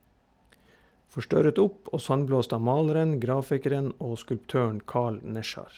Forstørret opp og sandblåst av maleren, grafikeren og skulptøren Carl Nesjar.